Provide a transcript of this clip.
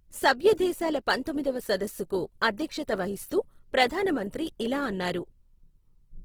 సభ్యదేశాల పంతొమ్మిదవ సదస్సుకు అధ్యక్షత వహిస్తూ ప్రధాన మంత్రి ఇలా అన్నారు.